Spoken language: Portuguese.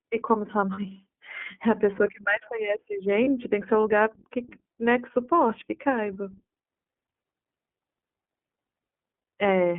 e como sua mãe é a pessoa que mais conhece gente, tem que ser um lugar que, né, que suporte, que caiba. É,